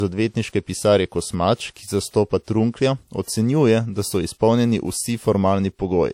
odvetniške pisarne Kosmač, ki zastopa Trunklja, ocenjuje, da so izpolnjeni vsi formalni pogoji.